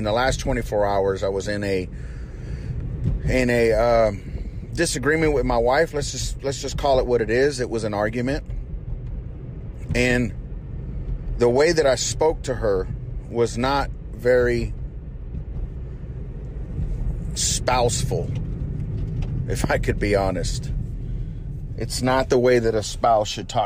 the last 24 hours, I was in a in a uh, disagreement with my wife. Let's just let's just call it what it is. It was an argument, and the way that I spoke to her was not very spouseful if I could be honest. It's not the way that a spouse should talk